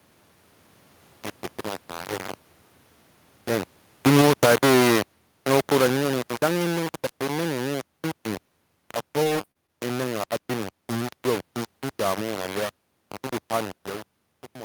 ɛtɛkima maa iram den ubinne usai bɛɛ uhei nibɔ ŋying hano idan ɛnang bika shie ɛnange hɔɔ suku jhe ikoi enang a bino shi gwei ushii shiki dami ho na iɛa suju kami ijeu kokuma